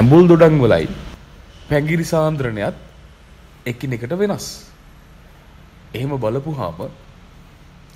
ඇඹුල් දොඩම් වලයි පැඟිරි සාන්ද්‍රණයත් එකිනෙකට වෙනස්. එහෙම බලපුහාම